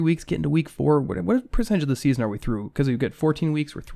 weeks. Get into week four. What, what percentage of the season are we through? Because we've got 14 weeks. We're three,